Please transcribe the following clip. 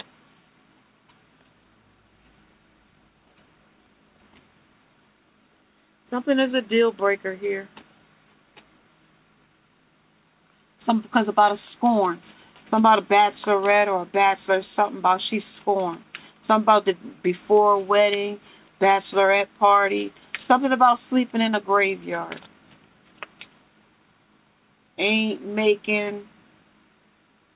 Something is a deal breaker here. Something because about a scorn. Something about a bachelorette or a bachelor. Something about she's scorned. Something about the before wedding, bachelorette party. Something about sleeping in a graveyard ain't making